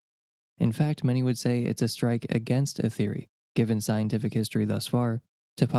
In fact, many would say it's a strike against a theory, given scientific history thus far, to